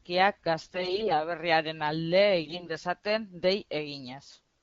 gazteei aberriaren alde egin dezaten dei eginez.